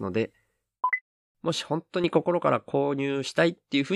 ので、もし本当に心から購入したいっていうふう